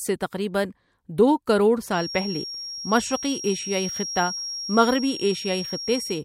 سے تقریباً دو کروڑ سال پہلے مشرقی ایشیائی خطہ مغربی ایشیائی خطے سے